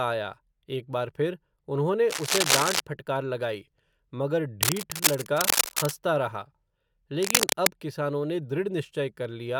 आया. एक बार फिर, उन्होंने उसे डांट-फटकार लगाई. मगर ढीठ लड़का हंसता रहा. लेकिन अब किसानों ने दृढ़ निश्चय कर लिया,